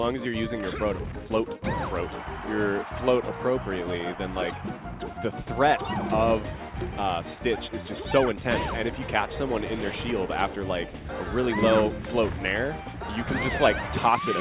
long as you're using your float, float, float, your float appropriately, then like the threat of uh, Stitch is just so intense. And if you catch someone in their shield after like a really low float nair, air, you can just like toss it